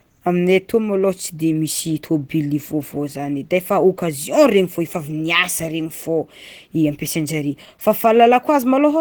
Aminay tô malôha tsy de misy tôbily vaovao edy e fa occasion regny fô efa niasa regny fô i ampiasainjare fa fahalalako azy malôha